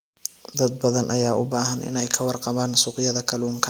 Dad badan ayaa u baahan inay ka warqabaan suuqyada kalluunka.